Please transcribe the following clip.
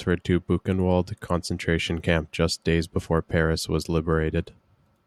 to Buchenwald concentration camp just days before Paris was liberated.